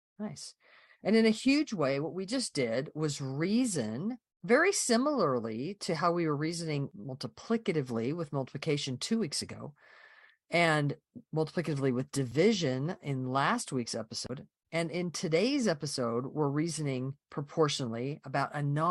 nice. And in a huge way, what we just did was reason very similarly to how we were reasoning multiplicatively with multiplication two weeks ago and multiplicatively with division in last week's episode. And in today's episode, we're reasoning proportionally about a non